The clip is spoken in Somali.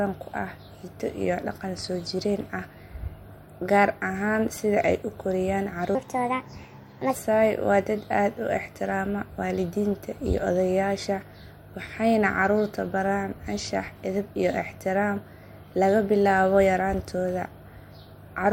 ku ah hiddo iyo dhaqan soo jireen ah, gaar ahaan sida ay u koriyaan carruurtooda. Maasai waa dad aad u ixtiraama waalidiinta iyo odayaasha waxayna carruurta baraan anshax, edeb iyo ixtiraam laga bilaabo yaraantooda.